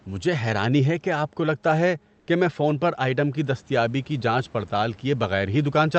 مجھی حیرانی ہے کہ آپ کو لگتا ہے کہ میں فون پر آئٹم کی دستیابی کی جانچ پڑتال کیے بغیر ہی دکان